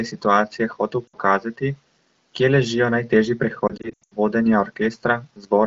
situacije hotel pokazati, kje ležijo najtežji prehodi vodenja orkestra, zbora